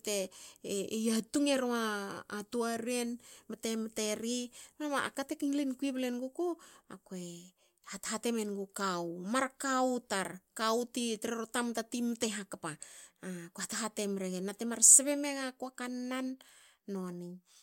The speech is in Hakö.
bte yatung erua toaren bte mte ri. Aka te ngilin kui ble nuguku. akue hat- hate mengu kawu mar kawu tar. kawu ti trero tamta ti mte hakpa. Ko hat- hati mregen nate sbe magaku a kannan noni.